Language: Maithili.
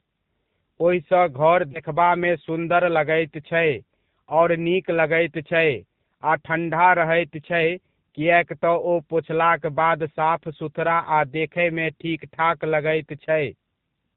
ओहिसँ घर देखबामे सुन्दर लगैत छै आओर नीक लगैत छै, आ ठण्डा रहैत छै किएक तऽ ओ पोछलाक बाद साफ सुथड़ा आ देखयमे ठीकठाक लगैत छै।